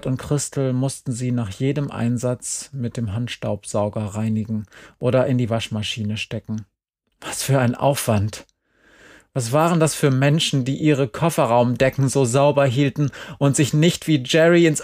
und Christel mussten sie nach jedem Einsatz mit dem Handstaubsauger reinigen oder in die Waschmaschine stecken. Was für ein Aufwand! Was waren das für Menschen, die ihre Kofferraumdecken so sauber hielten und sich nicht wie Jerry ins